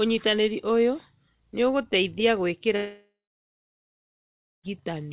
ũnyitanĩri ũyũ nĩ ũgũteithia gũĩkĩra ũrigitani.